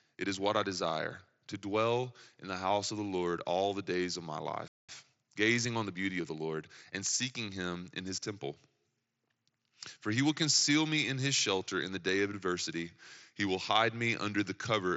it is what I desire to dwell in the house of the Lord all the days of my life, gazing on the beauty of the Lord and seeking him in his temple. For he will conceal me in his shelter in the day of adversity. He will hide me under the cover